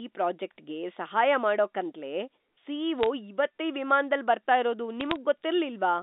ಈ ಪ್ರಾಜೆಕ್ಟ್‌ಗೆ ಸಹಾಯ ಮಾಡೋಕ್ಕಂತ್ಲೇ ಸಿ.ಇ.ಒ. ಇವತ್ತೇ ವಿಮಾನ್ದಲ್ಲ್ ಬರ್ತಾ ಇರೋದು ನಿಮ್ಗ್ ಗೊತ್ತಿರ್ಲಿಲ್ವಾ?!